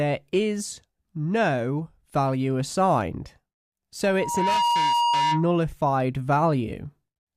there is no value assigned. So it's in essence a nullified value.